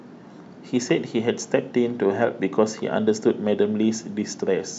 he said he had stepped in to help because he understood Madam Lee's distress